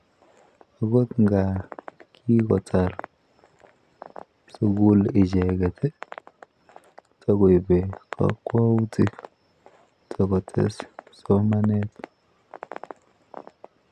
ako nga kikotar sukul icheket, takoibe kakwautik takotes somanet,